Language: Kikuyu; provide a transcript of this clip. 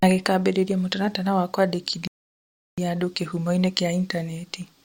na gĩkambĩrĩria mũtaratara wa kwandĩkithia andũ kĩhumo-inĩ kĩa intaneti.